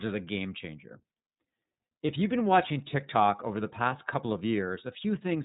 as a game changer. If you've been watching TikTok over the past couple of years, a few things